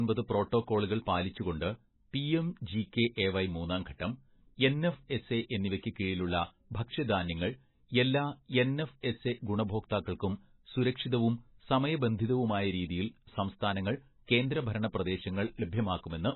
പ്രോട്ടോക്കോളുകൾ പാലിച്ചുകൊണ്ട് പിഎംജികെഎവൈ മൂന്നാംഘട്ടം, എൻഎഫ്എസ്എ എന്നിവയ്ക്ക് കീഴിലുള്ള ഭക്ഷ്യധാന്യങ്ങൾ എല്ലാ എൻഎഫ്എസ്എ ഗുണഭോക്താക്കൾക്കും സുരക്ഷിതവും സമയബന്ധിതവുമായ രീതിയിൽ സംസ്ഥാനങ്ങൾ കേന്ദ്രഭരണ പ്രദേശങ്ങൾ ലഭ്യമാക്കുമെന്ന്